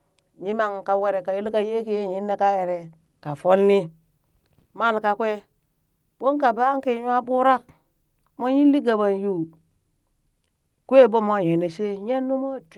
yimang ka were ka yilka ye kiye yinna ka ere ka folni mal kakwe, ɓonka baan ki nwa ɓurak, mon yilli gaɓan yuu, kwen ɓo mwa yene shee yeen nu mwa